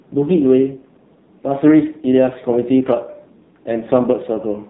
Bukit Way Pasir Ris Elias Community Club and Sunbird Circle